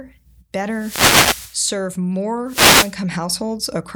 better, serve more low-income households across